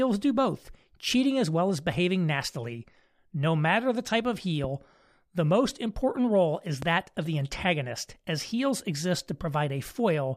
heels do both, cheating as well as behaving nastily. No matter the type of heel, the most important role is that of the antagonist, as heels exist to provide a foil